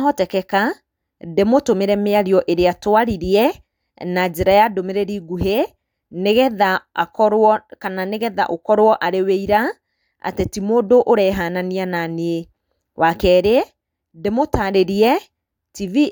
kwahotekeka, ndĩmũtũmĩre mĩario ĩrĩa twaririe, na njĩra ya ndũmĩrĩri nguhĩ, nĩgetha akorwo, kana nĩgetha ũkorwo arĩ ũira, atĩ ti mũndũ ũrehanania naniĩ. Wa kerĩ, ndĩmũtarĩrie tibi